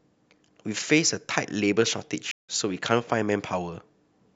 we face a tight labour shortage so we can't find manpower